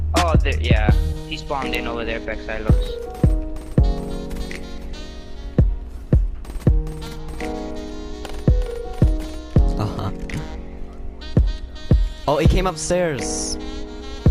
Oh, yeah. He spawned in over there, back silos. Oh, he came upstairs.